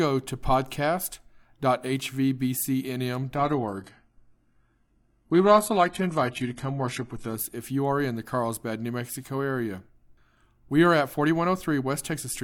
go to podcast.hvbcnm.org. We would also like to invite you to come worship with us if you are in the Carlsbad, New Mexico area. We are at 4103 West Texas Street